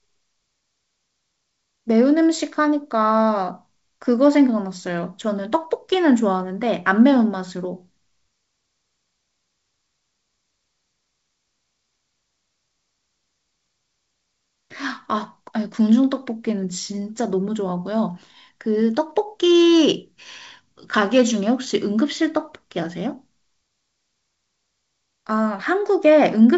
매운 음식 하니까 그거 생각났어요. 저는 떡볶이는 좋아하는데 안 매운 맛으로. 아, 아니, 궁중 떡볶이는 진짜 너무 좋아하고요. 그 떡볶이 가게 중에 혹시 응급실 떡볶이 아세요? 아, 한국에 응급실